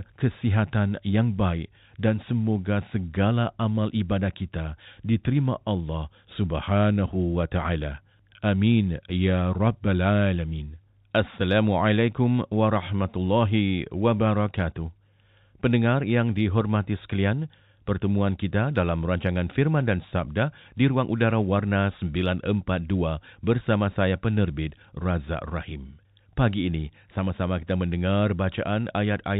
kesihatan yang baik dan semoga segala amal ibadah kita diterima Allah subhanahu wa ta'ala. Amin ya Rabbal Alamin. Assalamualaikum warahmatullahi wabarakatuh. Pendengar yang dihormati sekalian, pertemuan kita dalam rancangan Firman dan Sabda di ruang udara warna 942 bersama saya penerbit Razak Rahim. Pagi ini, sama-sama kita mendengar bacaan ayat-ayat